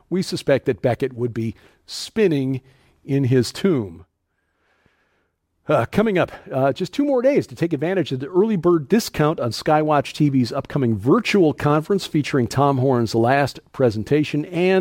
we suspect that Becket would be spinning in his tomb. Uh, coming up, uh, just two more days to take advantage of the early bird discount on Skywatch TV's upcoming virtual conference featuring Tom Horn's last presentation and